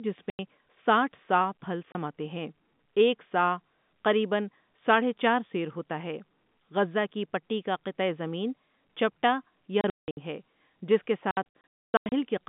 جس میں ساٹھ صاع پھل سماتے ہیں، ایک صاع قریبًا ساڑھے چار سیر ہوتا ہے غزہ کی پٹی کا قطعہ زمین چپٹا یا رولنگ ہے جس کے ساتھ ساحل کے